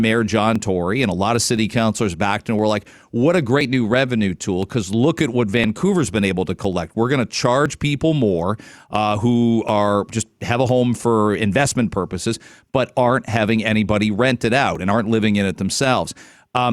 Mayor John Tory, and a lot of city councilors backed and were like, "What a great new revenue tool!" Because look at what Vancouver's been able to collect. We're going to charge people more uh, who are just have a home for investment purposes, but aren't having anybody rent it out and aren't living in it themselves. Um,